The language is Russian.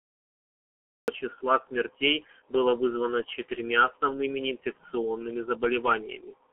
числа смертей было вызвано четырьмя основными неинфекционными заболеваниями.